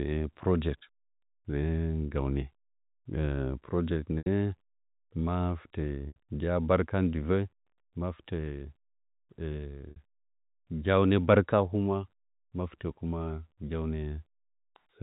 nə'ə project nə'ə gaunə project nə'ə mafta gya'a barkan dɨvə mafta e jannda barkaung himnaa mafɨa kuma geunə sa